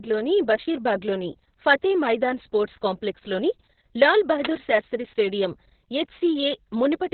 బషీర్బాగ్లోని Fateh Maidan sports కాంప్లెక్స్లోని Lal Bahadur Shastri stadium HCA మునుపటి